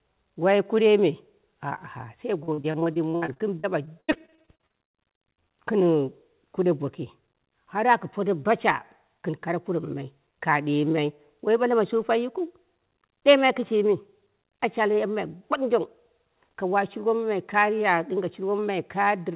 wai kurei me aa ha shei godiya mondin muu an gɨm daɓa jik gɨnm kure boki, har aku pode basha gɨn kare kure mamai ka ɗemai woi ɓala ma shupa yikɨu, ɗemai kɨshimi yambɨmai goɗɨnjong. Ka wa shurwo mamai kaya ɗinga shurwo mamai ka